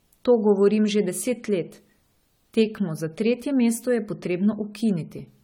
To govorim že deset let, tekmo za tretje mesto je potrebno ukiniti.